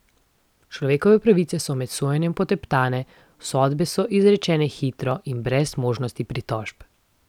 Človekove pravice so med sojenjem poteptane, sodbe so izrečene hitro in brez možnosti pritožb.